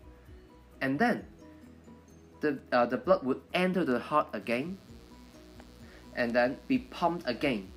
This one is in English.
And then the, uh, the blood would enter the heart again and then be pumped again